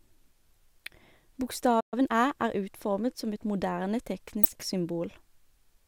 Bokstaven Æ er utformet som et moderne, teknisk symbol.